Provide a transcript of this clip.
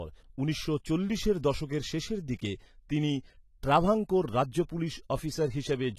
উনিশশো চল্লিশের দশকের শেষের দিকে তিনি ট্রাভাঙ্কোর রাজ্য পুলিস অফিসার হিসাবে